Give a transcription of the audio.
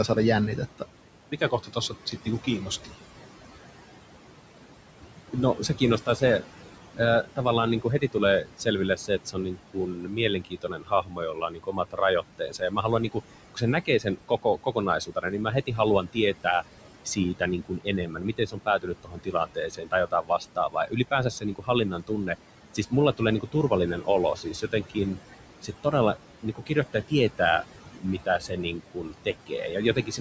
saada jännitettä mikä kohta tuossa sitten niinku kiinnosti? No se kiinnostaa se, ää, tavallaan niin kuin heti tulee selville se, että se on niin kuin mielenkiintoinen hahmo, jolla on niin omat rajoitteensa. Ja mä haluan, niin kuin, kun se näkee sen koko, kokonaisuutena, niin mä heti haluan tietää siitä niin kuin enemmän, miten se on päätynyt tuohon tilanteeseen tai jotain vastaavaa. Ja ylipäänsä se niin kuin hallinnan tunne, siis mulla tulee niin kuin turvallinen olo, siis jotenkin se todella niin kuin kirjoittaja tietää mitä se niin kuin tekee. Ja jotenkin siinä